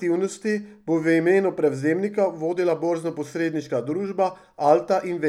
aktivnosti bo v imenu prevzemnika vodila borznoposredniška družba Alta